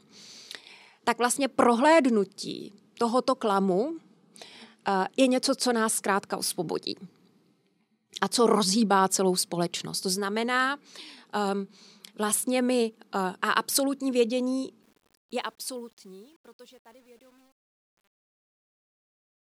tak vlastně prohlédnutí tohoto klamu uh, je něco, co nás zkrátka osvobodí a co rozhýbá celou společnost. To znamená, um, vlastně my uh, a absolutní vědění je absolutní, protože tady vědomí um, vlastně uchopuje